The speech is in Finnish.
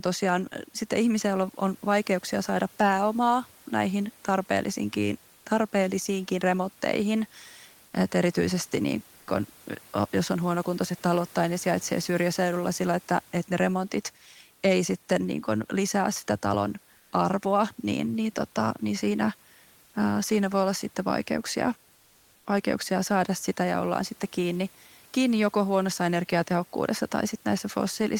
tosiaan sitten ihmisiä, joilla on vaikeuksia saada pääomaa näihin tarpeellisiinkin, tarpeellisiinkin remontteihin. Et erityisesti niin kun, jos on huonokuntoiset talot tai ne sijaitsee syrjäseudulla sillä, että, että ne remontit ei sitten niin kun lisää sitä talon arvoa, niin, niin, tota, niin siinä, ää, siinä voi olla sitten vaikeuksia, vaikeuksia saada sitä ja ollaan sitten kiinni kiinni joko huonossa energiatehokkuudessa tai sitten näissä fossiilisissa